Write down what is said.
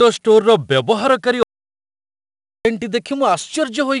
ଷ୍ଟୋରର ବ୍ୟବହାରକାରୀ ଡିଜାଇନ୍‌ଟି ଦେଖି ମୁଁ ଆଶ୍ଚର୍ଯ୍ୟ